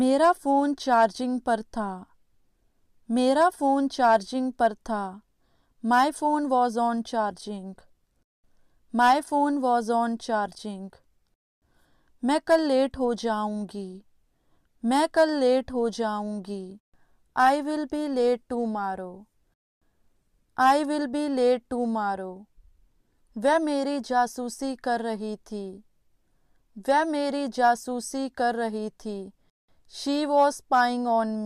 मेरा phone charging पर था मेरा फ़ोन चार्जिंग पर था my phone was on charging my phone was on charging मैं कल लेट हो जाऊंगी मैं कल लेट हो जाऊंगी I will be late tomorrow I will be late tomorrow वह मेरी जासूसी कर रही थी वह मेरी जासूसी कर रही थी She was spying on